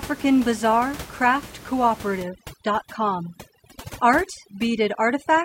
African Bazaar Craft Cooperative.com. Art, beaded artifacts,